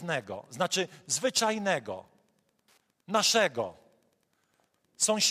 znaczy zwyczajnego, naszego,